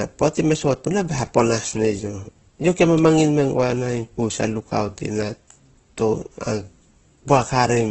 Poat i me soot puna, be haponas ne youh. Youh ke mamangin men guana kus a lukaut ina. Boak hare